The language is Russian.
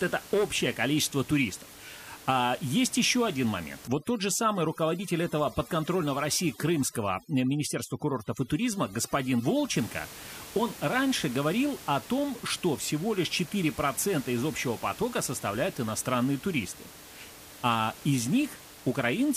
это общее количество туристов. А есть еще один момент. Вот тот же самый руководитель этого подконтрольного России Крымского э, Министерства курортов и туризма, господин Волченко, он раньше говорил о том, что всего лишь 4% из общего потока составляют иностранные туристы. А из них украинцы,